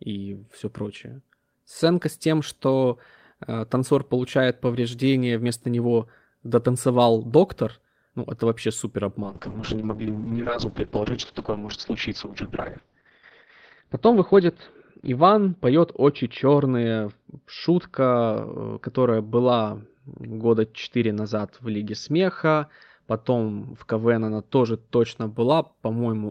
и все прочее. Сценка с тем, что танцор получает повреждение, вместо него дотанцевал доктор – ну, это вообще супер обманка. Мы же не могли ни разу предположить, что такое может случиться у G-Drive. Потом выходит Иван, поет «Очи черные», шутка, э, которая была года 4 назад в Лиге смеха, потом в КВН она тоже точно была, по-моему,